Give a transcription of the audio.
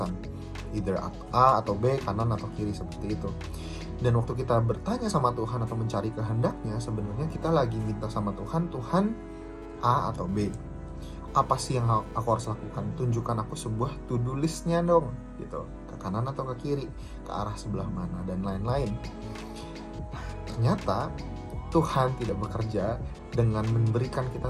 either A atau B, kanan atau kiri seperti itu. Dan waktu kita bertanya sama Tuhan atau mencari kehendaknya, sebenarnya kita lagi minta sama Tuhan, Tuhan A atau B. Apa sih yang aku harus lakukan? Tunjukkan aku sebuah to-do listnya dong, gitu. Ke kanan atau ke kiri, ke arah sebelah mana, dan lain-lain ternyata Tuhan tidak bekerja dengan memberikan kita